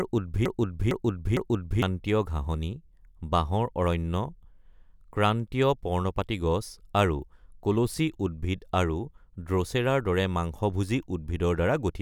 উপ-ক্ৰান্তীয় ঘাঁহনি, বাঁহৰ অৰণ্য, ক্ৰান্তীয় পৰ্ণপাতী গছ, আৰু কলচী উদ্ভিদ আৰু ড্ৰ’চেৰাৰ দৰে মাংসভোজী উদ্ভিদৰ দ্বাৰা